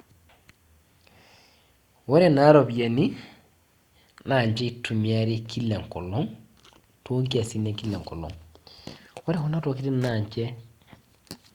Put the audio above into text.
orw na ropiyani na nimchebitumiaai kila enkolong ore kuna tokitin na ninche